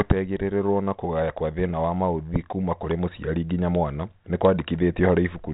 gũterĩgĩrĩirwo na kũgaya kwa thĩna wa maũthĩ kuma kũrĩ mũciari nginya mwana, nĩkwandĩkithĩtio harĩ ibuku